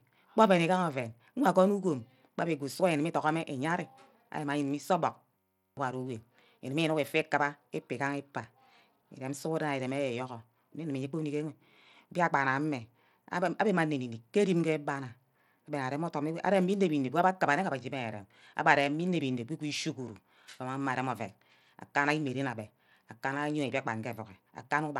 mbab oven igaha oven nga gwon ugum gba beh good sughuren ugubu idogho mme iye- ari, ari gume ise obunk nuari wen igume inuck efia kuba ikpa egaha ikpa irem sughuren ari-reme ayourghu memim ke enick anwe biakpan amme abbe mme anor enick-nick kerimbe banna abbe nna arem odom inep-inep igu chiguru amang mme erem oven, akana imeren agbe, akana eyea mbiakpan ke euuro akana